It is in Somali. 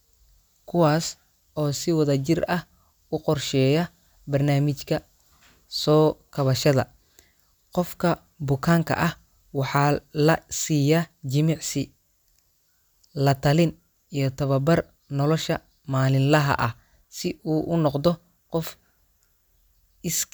kuwaas oo si wadajir ah u qorsheeya barnaamijka soo kabashada. Qofka bukaanka ah waxaa la siiya jimicsi, la-talin iyo tababar nolosha maalinlaha ah si uu u noqdo qof